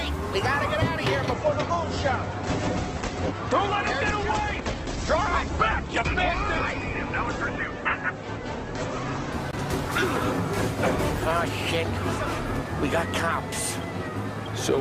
We gotta get out of here before the moon shot. Don't let him get away! Drive back, you bastard! I need him now in pursuit. oh, shit. We got cops. So,